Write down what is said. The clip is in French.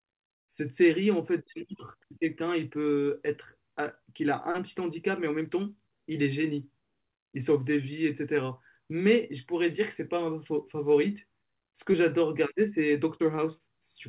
Cette série, en fait, démontre que quelqu'un, il peut être, à- qu'il a un petit handicap, mais en même temps, il est génie, il sauve des vies, etc. Mais je pourrais dire que c'est pas ma fa- favorite. Ce que j'adore regarder, c'est Doctor House, si tu